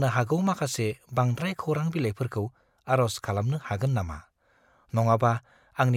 हागौ माखासे बांद्राय खौरां बिलाइफोरखौ आर'ज खालामनो हागोन नामा? नङाबा आंनि